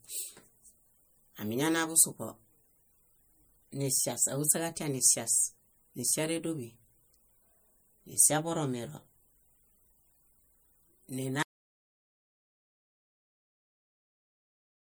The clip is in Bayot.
Amiñanaḃusupo niŝias, áhuśaġatia niŝias, níŝiaredoḃi, niŝiar boromiro,